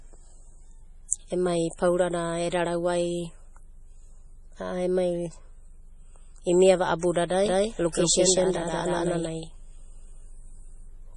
emai paurada a'a eda rawai a'a emai imiava abudadai lokeisen a'ananai